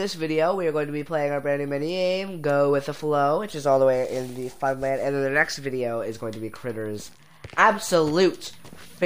this video, we are going to be playing our brand new mini game, Go With The Flow, which is all the way in the Funland, and then the next video is going to be Critter's absolute